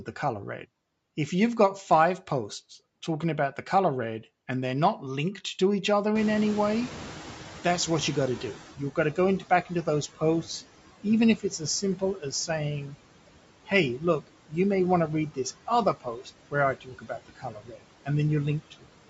the color red. If you've got 5 posts talking about the color red and they're not linked to each other in any way, that's what you got to do. You've got to go into, back into those posts, even if it's as simple as saying, hey, look, you may want to read this other post where I talk about the color red, and then you link to it.